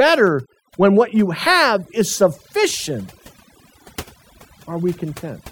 better when what you have is sufficient, are we content?